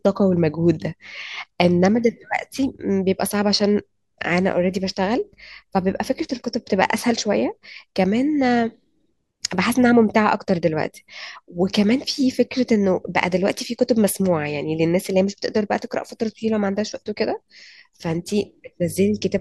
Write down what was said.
الطاقة والمجهود ده انما دلوقتي م، بيبقى صعب عشان انا اوريدي بشتغل فبيبقى فكرة الكتب بتبقى اسهل شوية كمان آه، بحس انها ممتعة اكتر دلوقتي وكمان في فكرة انه بقى دلوقتي في كتب مسموعة يعني للناس اللي هي مش بتقدر بقى تقرا فترة طويلة وما عندهاش وقت وكده فانتي بتنزلي الكتاب